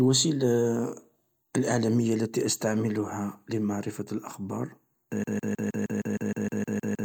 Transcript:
الوسيلة الإعلامية التي أستعملها لمعرفة الأخبار